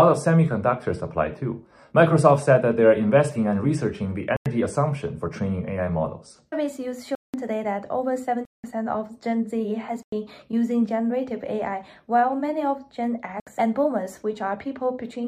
lot of semiconductor supply too. Microsoft said that they are investing and researching the energy assumption for training AI models. Surveys use shown today that over 70% of Gen Z has been using generative AI, while many of Gen X and Boomers, which are people between